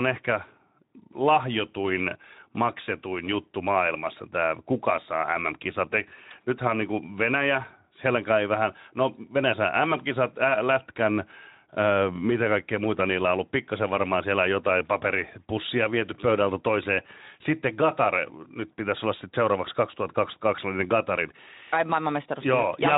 ehkä lahjotuin, maksetuin juttu maailmassa, tämä kuka saa MM-kisat. Nythän on niin kuin Venäjä, siellä kai vähän, no Venäjä MM-kisat, ä, lätkän, Öö, mitä kaikkea muita niillä on ollut. Pikkasen varmaan siellä on jotain paperipussia viety pöydältä toiseen. Sitten Qatar, nyt pitäisi olla sitten seuraavaksi 2022 niin Qatarin. Ai maailmanmestaruus. Joo, jal-